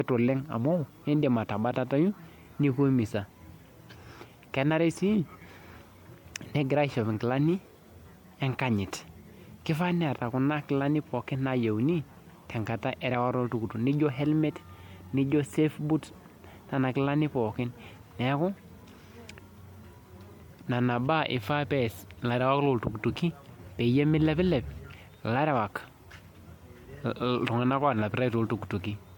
oleng amu indiim atabatatayu nikiumiza kenare sii negirai aishop inkilani enkanyit keifaa neeta kuna kilani pookin naayieuni tenkata erewata oltukutuk niji helmet nijo safe boots nena kilani pookin neeku nena baa eifaa pees ikarewak loontukutuki peyie meilepilep iltung'anak oonapitai tooltukutuki.